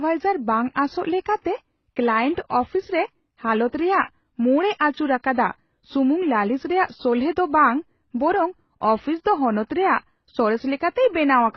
ᱵᱟᱝᱟᱸᱥᱚᱜ ᱞᱮᱠᱟᱛᱮ ᱠᱞᱟᱭᱮᱱᱴ ᱚᱯᱷᱤᱥᱨᱮ ᱦᱟᱞᱚᱛ ᱨᱮᱭᱟᱜ ᱢᱳᱲ ᱮ ᱟᱹᱪᱩᱨ ᱟᱠᱟᱫᱟ ᱥᱩᱢᱩᱝ ᱞᱟᱹᱞᱤᱥ ᱨᱮᱭᱟᱜ ᱥᱚᱞᱦᱮ ᱫᱚ ᱵᱟᱝ ᱵᱚᱨᱚᱝ ᱚᱯᱷᱤᱥ ᱫᱚ ᱦᱚᱱᱚᱛ ᱨᱮᱭᱟᱜ ᱥᱚᱨᱮᱥ ᱞᱮᱠᱟᱛᱮᱭ ᱵᱮᱱᱟᱣ